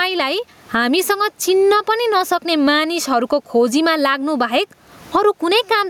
तपाईँलाई हामीसँग चिन्न पनि नसक्ने मानिसहरूको खोजीमा लाग्नु बाहेक अरू कुनै काम